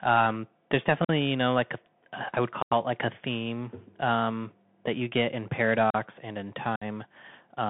Um, there's definitely, you know, like a, I would call it like a theme um, that you get in Paradox and in Time.